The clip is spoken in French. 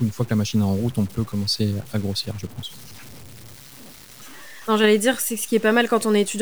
une fois que la machine est en route, on peut commencer à grossir, je pense. Non, j'allais dire, c'est ce qui est pas mal quand on est étudiant,